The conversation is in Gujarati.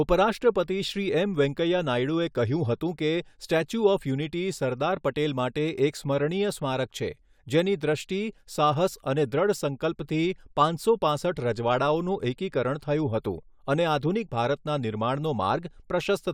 ઉપરાષ્ટ્રપતિ શ્રી એમ વેંકૈયા નાયડૂએ કહ્યું હતુ કે, statue of unity Sardar Patel માટે એક સ્મરણીય સ્મારક છે, જેની દ્રષ્ટિ, સાહસ અને દ્રઢ સંકલ્પથી પાંચસો પાંસઠ રજવાડાઓનું એકીકરણ થયું હતું અને આધુનિક ભારતના નિર્માણનો માર્ગ પ્રશસ્ત